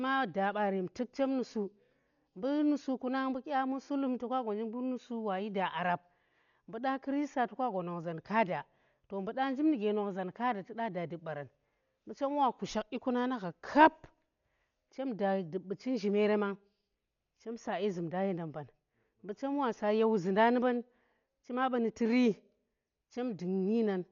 chema da barem tuk chem nusu mbu nusuku na mbu dya musulum to ka gwa njib ngur nusu wa yi da arap mbu da krista toka gwa nokzan kaa da, to mbu da njib nuge nokzan kaada toda da dub baran, mbu chem wa kushach dyi ku nar nu gha kap, chem da dub bu chin zhime rama chem sa dye zumnda yendan mban, mbu chem wa saye wuzinda nu mban,